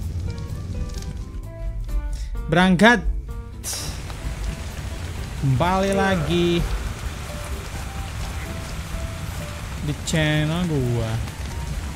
berangkat kembali lagi di channel gua